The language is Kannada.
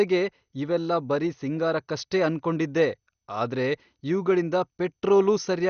ಜೊತೆಗೆ, ಇವೆಲ್ಲ ಬರೀ ಸಿಂಗಾರಕ್ಕಷ್ಟೇ ಅನ್ಕೊಂಡಿದ್ದೆ ಆದ್ರೆ ಇವ್ಗಳಿಂದ ಪೆಟ್ರೋಲೂ ಸರ್ಯಾಗ್